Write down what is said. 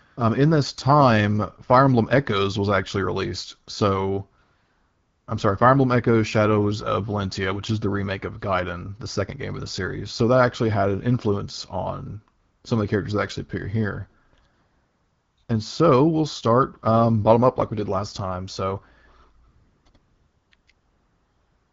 Um, in this time, Fire Emblem Echoes was actually released. So, I'm sorry, Fire Emblem Echoes Shadows of Valentia, which is the remake of Gaiden, the second game of the series. So that actually had an influence on some of the characters that actually appear here. And so we'll start um, bottom up like we did last time. So